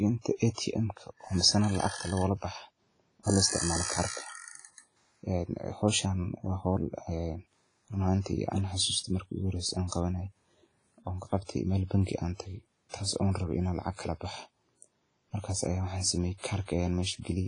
mishinta ATM misana lacagta lagulaboxa, o laisticmala karka, een xowshaan wa xool ee run axanti an xasusto marki iguxoreyse an qawanay, an kagabte mel bangii an taqay taas an raway inan lacag kalabaxo, markas ayan waxan sameye karkii ayan meshi galiyee,